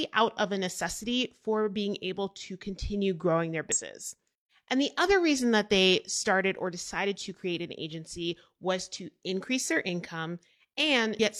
out of a necessity for being able to continue growing their businesses. And the other reason that they started or decided to create an agency was to increase their income and get